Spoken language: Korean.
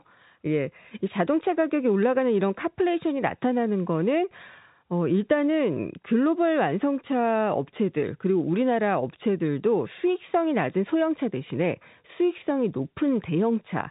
예. 이 자동차 가격이 올라가는 이런 카플레이션이 나타나는 거는 어, 일단은 글로벌 완성차 업체들, 그리고 우리나라 업체들도 수익성이 낮은 소형차 대신에 수익성이 높은 대형차,